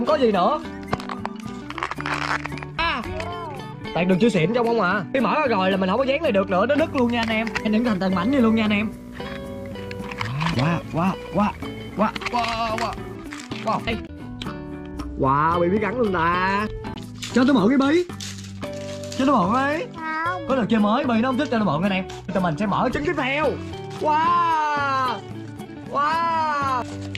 có gì nữa tại đừng chữa xỉn trong không à khi mở ra rồi là mình không có dán lại được nữa nó nứt luôn nha anh em em đừng thành tàn mảnh như luôn nha anh em quá quá quá quá quá quá quá wow bị bí gắn luôn ta cho tôi mở cái bí cho tôi mở cái có được chơi mới bi nó không thích cho tôi mở anh em tụi mình sẽ mở trứng tiếp theo quá quá